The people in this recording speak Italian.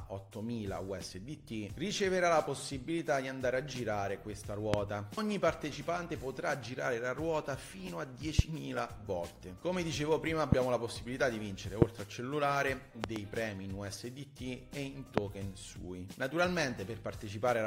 8000 USDT riceverà la possibilità di andare a girare questa ruota. Ogni partecipante partecipante potrà girare la ruota fino a 10.000 volte. Come dicevo prima abbiamo la possibilità di vincere oltre al cellulare dei premi in USDT e in token SUI. Naturalmente per partecipare